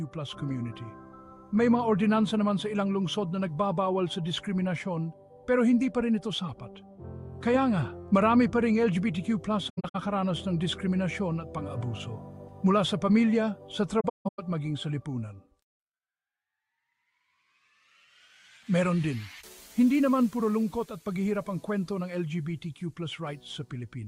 plus community. May mga ordinansa naman sa ilang lungsod na nagbabawal sa diskriminasyon, pero hindi pa rin ito sapat. Kaya nga, marami pa ring LGBTQ plus ang nakakaranas ng diskriminasyon at pang-abuso mula sa pamilya, sa trabaho at maging sa lipunan. Meron din. Hindi naman puro lungkot at paghihirap ang kwento ng LGBTQ plus rights sa Pilipinas.